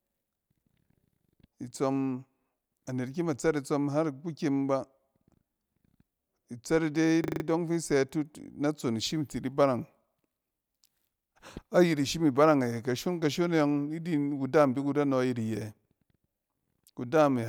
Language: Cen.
itsↄm anet kyem a tsɛk itsↄm har nek, itsↄm anet kyem a tsɛt itsↄm har iku kyem natson ishim ti di barang. Ayit ishim ibarange kashon kashone ↄng ni din kudaam bi kuda nↄ ayit iyɛ. Kudaame